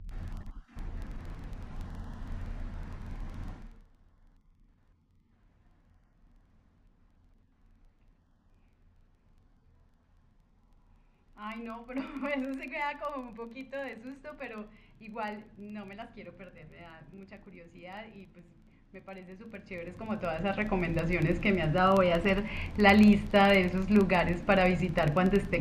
Ay, no, pero eso se queda como un poquito de susto, pero igual no me las quiero perder, me da mucha curiosidad y pues me parece súper chéveres como todas esas recomendaciones que me has dado. Voy a hacer la lista de esos lugares para visitar cuando esté en